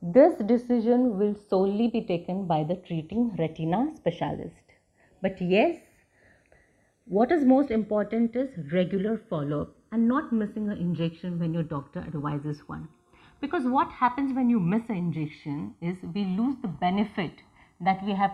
This decision will solely be taken by the treating retina specialist. But yes, what is most important is regular follow-up and not missing an injection when your doctor advises one. Because what happens when you miss an injection is we lose the benefit that we have